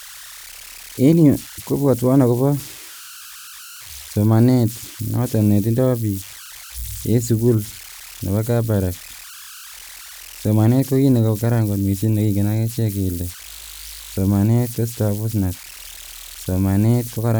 En yu kobwotwon akobo somanet noton netindo bik en sukul nebo Kabarak, somanet ko kiit nekaran kot mising nekingen agechek kele somanet koisto abusnatet, somanet kokaran